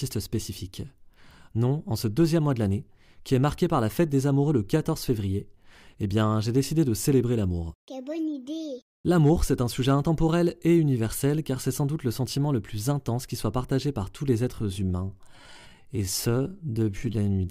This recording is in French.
artiste spécifique. Non, en ce deuxième mois de l'année, qui est marqué par la fête des amoureux le 14 février, eh bien j'ai décidé de célébrer l'amour. Quelle bonne idée L'amour, c'est un sujet intemporel et universel car c'est sans doute le sentiment le plus intense qui soit partagé par tous les êtres humains, et ce, depuis la nuit